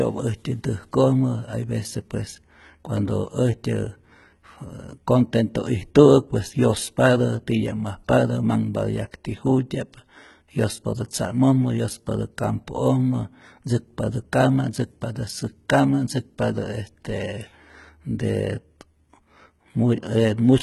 äjtyä ntäjkojmä, hay vece pues cuando äjtyä contento ijtu'äk pues yospatä titya'majpatä, manhpatä yakti jut'tya'p, yospatä tza'mojmä, yospatä campo'ojmä, ntzäkpatä kama', ntzäkpatä säk kama', ntzäkpatä este de mu de